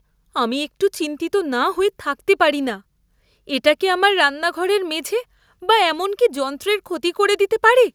আমি একটু চিন্তিত না হয়ে থাকতে পারি না এটা কি আমার রান্নাঘরের মেঝে বা এমনকি যন্ত্রের ক্ষতি করে দিতে পারে ?